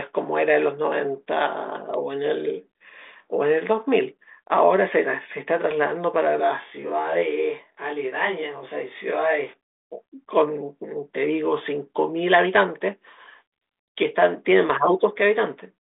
es como era en los 90 o en el o en el dos mil Ahora se, tra- se está trasladando para las ciudades aledañas, o sea, hay ciudades con, te digo, 5.000 habitantes que están, tienen más autos que habitantes.